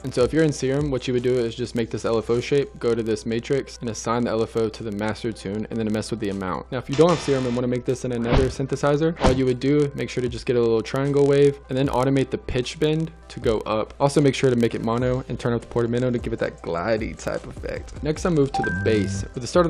And so if you're in Serum, what you would do is just make this LFO shape, go to this matrix and assign the LFO to the master tune and then mess with the amount. Now, if you don't have Serum and want to make this in another synthesizer, all you would do, make sure to just get a little triangle wave and then automate the pitch bend to go up. Also make sure to make it mono and turn up the portamento to give it that glidey type effect. Next, I move to the bass. For the start of